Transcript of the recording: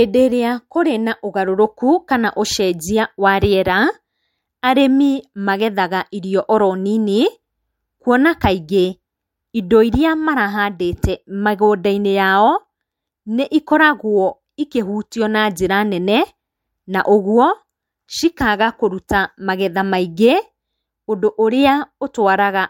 Hĩndĩ ĩrĩa kũrĩ na ũgarũrũku kana ũcenjia wa rĩera, arĩmi magethaga irio oro nini, kuona kaingĩ indo iria marahandĩte mĩgũnda-inĩ yao, nĩ ikoragwo ikĩhutio na njĩra nene na ũguo, cikaga kũruta magetha maingĩ na ũndũ ũrĩa ũtwaraga